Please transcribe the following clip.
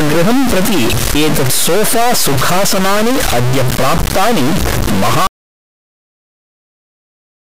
गृहं प्रति एतत् सोफ़ा सुखासनानि अद्य प्राप्तानि महान् अस्ति